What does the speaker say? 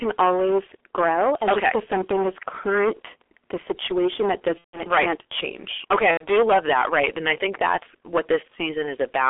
can always grow. And okay. just because something is current, the situation, that doesn't it right. can't change. Okay, I do love that. Right. And I think that's what this season is about.